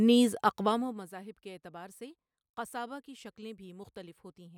نیز اقوام و مذاہب کے اعتبار سے قصابہ کی شکلیں بھی مختلف ہوتی